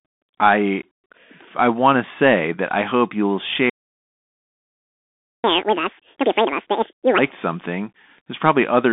i i want to say that i hope you'll share with us don't be afraid of us that if you liked something there's probably other